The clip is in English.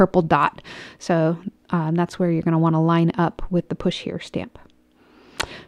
purple dot. So um, that's where you're going to want to line up with the push here stamp.